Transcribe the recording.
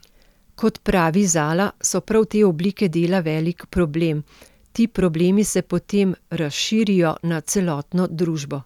Kot pravi Zala so prav te oblike dela velik problem: 'Ti problemi se potem razširijo na celotno družbo.